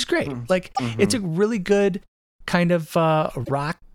is great. Mm-hmm. Like mm-hmm. it's a mm-hmm. really good kind of uh, rock